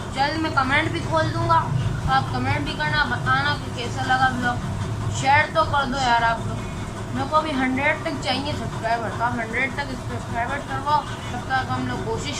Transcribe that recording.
में कमेंट भी खोल दूंगा आप कमेंट भी करना बताना कि कैसा लगा ब्लॉग शेयर तो कर दो यार आप लोग मेरे को अभी हंड्रेड तक चाहिए सब्सक्राइबर तो आप हंड्रेड तक सब्सक्राइबर करवाओ तब तक हम लोग कोशिश